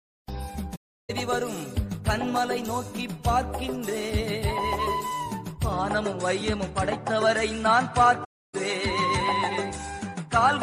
உதவி வரும் கண்மலை நோக்கி பார்க்கின்றே பானமும் வையமும் படைத்தவரை நான் பார்க்கின்றே கால்கள்